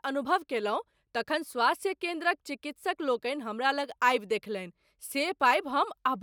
अनुभव कयलहुँ तखन स्वास्थ्य केन्द्रक चिकित्सक लोकनि हमरा लग आबि देखलनि, से पाबि हम